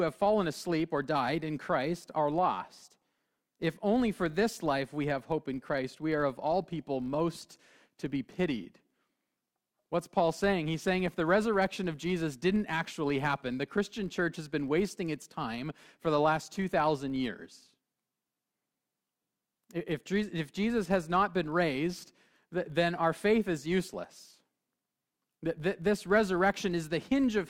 have fallen asleep or died in Christ are lost. If only for this life we have hope in Christ, we are of all people most to be pitied. What's Paul saying? He's saying if the resurrection of Jesus didn't actually happen, the Christian church has been wasting its time for the last 2,000 years. If Jesus has not been raised, then our faith is useless. This resurrection is the hinge of